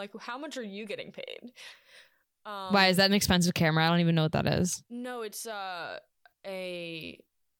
like, how much are you getting paid? Um, Why is that an expensive camera? I don't even know what that is. No, it's uh, a